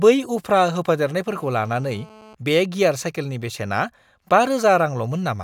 बै उफ्रा होफादेरनायफोरखौ लानानै बे गियार साइकेलनि बेसेना 5000 रांल'मोन नामा